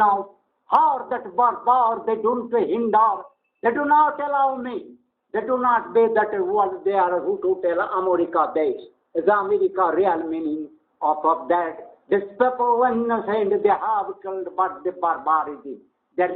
or that barbar they don't hinder, they do not allow me. They do not be that what they are who to tell America this is America real meaning of, of that this people innocent, they have killed, but the barbarity. They're